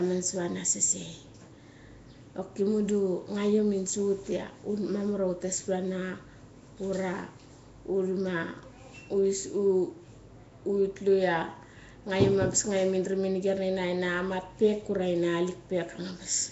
utamani saret ara sesei. Oki mundu in man sa ut, ia mamar ia utes vrana ura tlu ia ngaiom angabas ini guer nani ina anga matrek ura ina nga lik pek angabes.